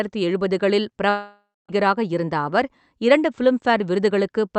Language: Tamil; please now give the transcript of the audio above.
எழுபதுகளில் நடிகராக இருந்த அவர், இரண்டு ஃபிலிம்ஃபேர் விருதுகளுக்குப்